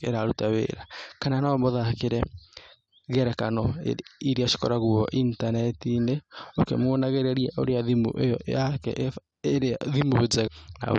ĩraruta wĩra, kana no ũmũthakĩre ngerekano iria cikoragwo intaneti-inĩ, ũkĩmuonagĩrĩria ũrĩa thimũ ĩyo yake iba irĩa thimũ njega na